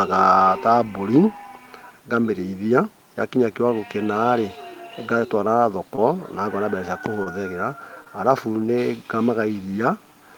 ngũraga ta mbũri ngamĩrĩithia yakinya kĩwango kĩna rĩ ngatwara thoko na ngona mbeca cia kũhũthĩra arabu nĩ ngamaga iria